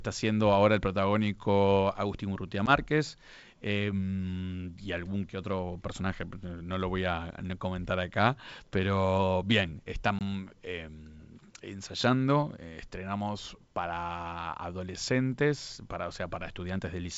está haciendo ahora el protagónico Agustín Urrutia Márquez. Em, y algún que otro personaje, no lo voy a comentar acá, pero bien, están em, ensayando, eh, estrenamos para adolescentes, para, o sea, para estudiantes del